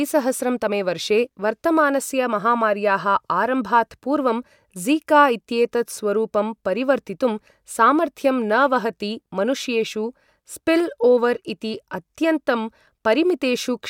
द्विसहस्रं तमे वर्षे, वर्तमानस्य महामार्याः आरम्भात् पूर्वं, ज़िका इत्येतत् स्वरूपं परिवर्तितुं सामर्थ्यं न वहति मनुष्येषु स्पिल् ओवर् इति अत्यन्तं परिमितेषु